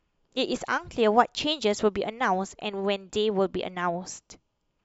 it is unclear what changes will be announced and when they will be announced